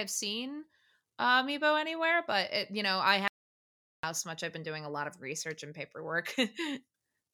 I've seen Amiibo um, anywhere, but it, you know, I haven't house much. I've been doing a lot of research and paperwork.